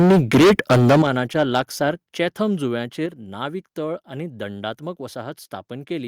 great अंदमानाच्या लागसार Chatham जुंव्याचेर नाविक तळ आनी दंडात्मक वसाहत स्थापन केली